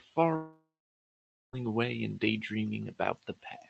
far away and daydreaming about the